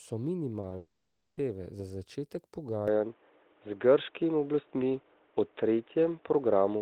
so minimalne zahteve za začetek pogajanj z grškimi oblastmi o tretjem programu